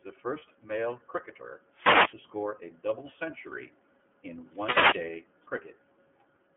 the first male cricketer to score a double-century in one-day cricket.